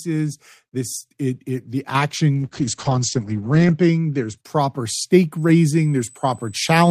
pieces. This it it the action is constantly ramping. There's proper stake raising. There's proper challenges.